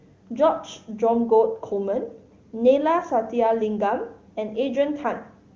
George Dromgold Coleman Neila Sathyalingam and Adrian Tan